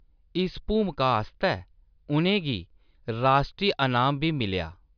इस भूमका आस्तै उʼनें गी राश्ट्री अनाम बी मिलेआ।